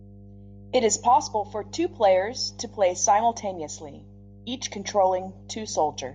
It is possible for two players to play simultaneously, each controlling two soldiers.